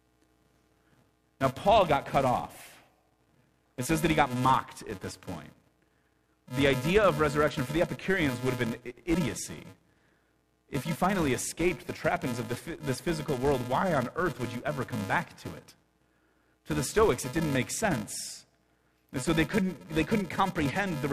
Now, Paul got cut off. It says that he got mocked at this point. The idea of resurrection for the Epicureans would have been idiocy. If you finally escaped the trappings of the, this physical world, why on earth would you ever come back to it? To the Stoics, it didn't make sense. And so they couldn't, they couldn't comprehend the